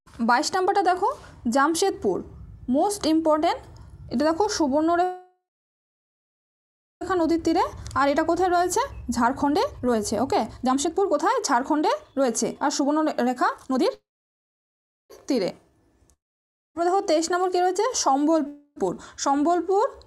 বাইশ নম্বরটা দেখো জামশেদপুর মোস্ট ইম্পর্ট্যান্ট এটা দেখো সুবর্ণরেখা নদীর তীরে আর এটা কোথায় রয়েছে ঝাড়খণ্ডে রয়েছে ওকে জামশেদপুর কোথায় ঝাড়খণ্ডে রয়েছে আর সুবর্ণরেখা নদীর তীরে তারপরে দেখো তেইশ নম্বর কী রয়েছে সম্বলপুর সম্বলপুর